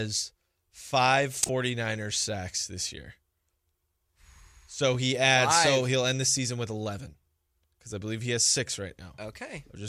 five 49ers sacks this year. So he adds. Five. So he'll end the season with eleven, because I believe he has six right now. Okay. I'm